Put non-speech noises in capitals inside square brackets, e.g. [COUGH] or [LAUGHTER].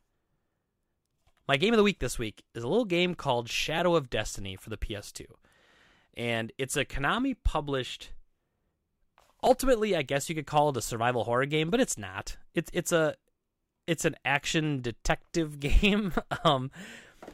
my game of the week this week is a little game called Shadow of Destiny for the PS2. And it's a Konami published ultimately I guess you could call it a survival horror game, but it's not. It's it's a it's an action detective [LAUGHS] game. um,